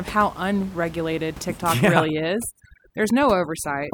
of how unregulated TikTok yeah. really is. There's no oversight.